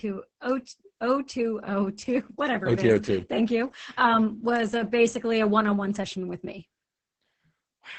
O2 0202, whatever it Thank you. Um, was a, basically a one on one session with me.